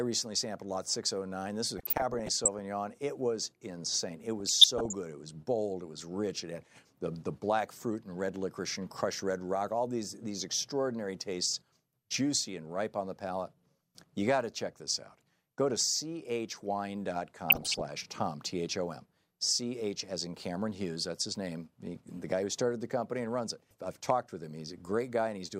recently sampled lot 609. This is a Cabernet Sauvignon. It was insane. It was so good. It was bold. It was rich. It had the, the black fruit and red licorice and crushed red rock, all these, these extraordinary tastes, juicy and ripe on the palate. You got to check this out go to chwine.com slash Tom, T H O M. CH as in Cameron Hughes, that's his name, he, the guy who started the company and runs it. I've talked with him. He's a great guy and he's doing